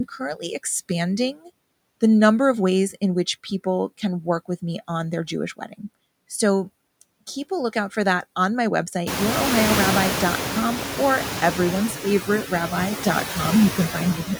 currently expanding the number of ways in which people can work with me on their Jewish wedding. So keep a lookout for that on my website, yourohiorabbi.com or everyone's favorite rabbi.com. You can find me there